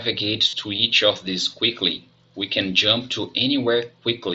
navigate to each of these quickly, we can jump to anywhere quickly.